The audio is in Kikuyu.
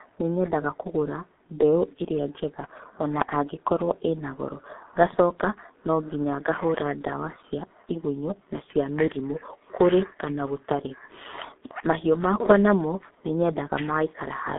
nĩ nyendaga kũgũra mbeũ ĩrĩa njega o na angĩkorwo ĩ na goro, ngacoka no nginya kahũra ndawa cia igunyũ na cia mĩrimũ kũrĩ na gũtarĩ. Na mahiũ makwa na mo, nĩnyendaga magaikara handũ